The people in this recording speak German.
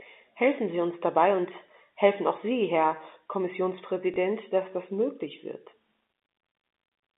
Helfen Sie uns dabei und helfen auch Sie, Herr Kommissionspräsident, dass das möglich wird!